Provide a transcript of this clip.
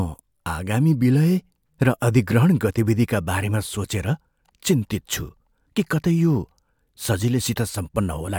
आगामी विलय र अधिग्रहण गतिविधिका बारेमा सोचेर चिन्तित छु कि कतै यो सजिलैसित सम्पन्न होला